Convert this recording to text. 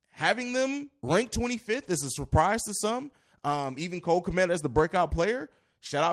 having them ranked 25th is a surprise to some. Um, even Cole Kmet as the breakout player. Shout out